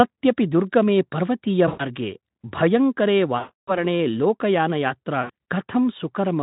सत्यपि दुर्गमे पर्वतीयमार्गे, भयङ्करे वातावरणे लोकयानयात्रा कथं सुकरमभूत्